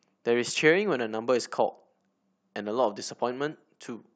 there is cheering when a number is called and a lot of disappointment too